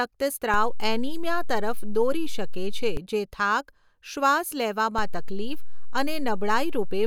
રક્તસ્રાવ anaemia તરફ દોરી શકે છે જે થાક, શ્વાસ લેવામાં તકલીફ અને નબળાઈ રૂપે